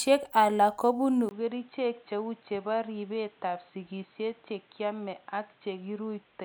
alak kobunu kerichek che u chebo ribetab sigishet che kiame ak che kirute.